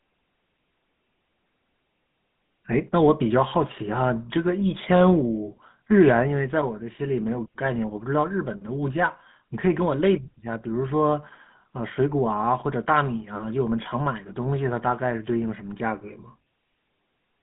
哎，那我比较好奇哈，你这个一千五日元，因为在我的心里没有概念，我不知道日本的物价，你可以跟我类比一下，比如说，呃，水果啊，或者大米啊，就我们常买的东西，它大概是对应什么价格吗？